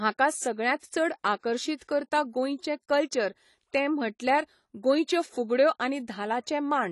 म्हाका सगळ्यांत चड आकर्शीत करता गोंयचें कल्चर ते म्हटल्यार गोंयच्यो फुगड्यो आनी धालांचे मांड.